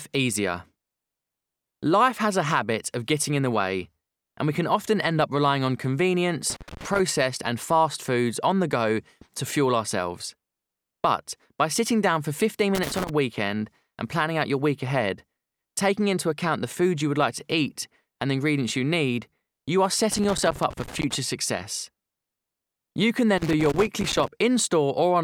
easier. Life has a habit of getting in the way, and we can often end up relying on convenience, processed, and fast foods on the go to fuel ourselves. But by sitting down for 15 minutes on a weekend and planning out your week ahead, taking into account the food you would like to eat and the ingredients you need, you are setting yourself up for future success. You can then do your weekly shop in store or